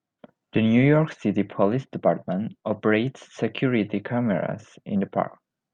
The New York City Police Department operates security cameras in the park.